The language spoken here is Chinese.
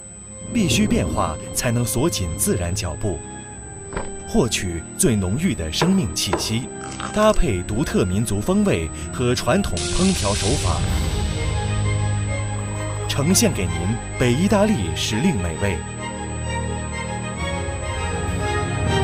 必须变化才能锁紧自然脚步，获取最浓郁的生命气息，搭配独特民族风味和传统烹调手法，呈现给您北意大利时令美味。